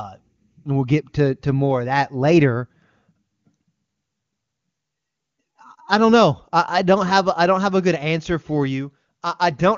and we'll get to to more of that later. I don't know. I, I don't have a, I don't have a good answer for you. I, I don't